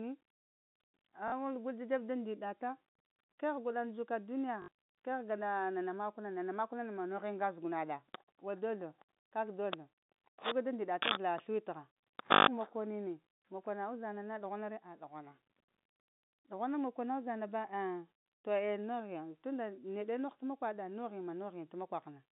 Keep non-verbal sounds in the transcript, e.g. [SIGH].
a wal gul da dzeb da ndiɗata kegh gwaɗa ndzuka duniya, kegh gwaɗa nana makw na nana makw makw ne ma noghi ŋga zuguna ɗa gol dozlo kaga gol dozlo gu [NOISE] ka da [NOISE] ndiɗata aⱱəla sləwi təgha [NOISE] mako nini, makona uzaŋ na na ɗughwana re, ah ɗughwana, ɗughwana makona uʒaŋ na ba eh, to aya noghi yo tun da neɗe nogh t’makwaɗa, noghi ma noghi t'makwagh na